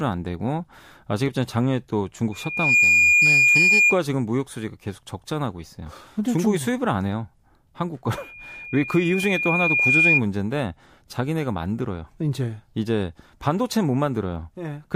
안 되고 아시겠 작년에 또 중국 셧다운 때문에 네. 중국과 지금 무역 수지가 계속 적자나고 있어요. 중국이 중... 수입을 안 해요. 한국 걸. 왜 그 이유 중에 또 하나도 구조적인 문제인데 자기네가 만들어요. 이제 이제 반도체 못 만들어요. 예.